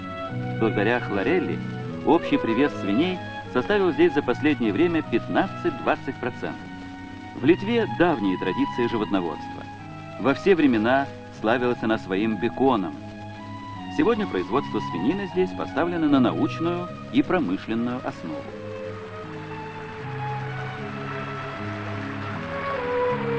Благодаря хлорелле общий привес свиней составил здесь за последнее время 15-20%. В Литве давние традиции животноводства во все времена славилась она своим беконом. Сегодня производство свинины здесь поставлено на научную и промышленную основу.